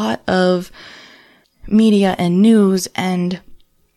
of media and news and